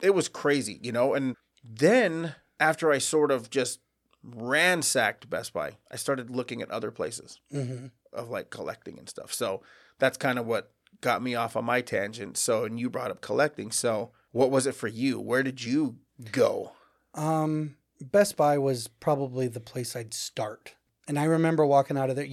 It was crazy, you know, and then after I sort of just ransacked Best Buy, I started looking at other places mm-hmm. of like collecting and stuff. So that's kind of what got me off on my tangent. So, and you brought up collecting. So, what was it for you? Where did you go? Um, Best Buy was probably the place I'd start. And I remember walking out of there. You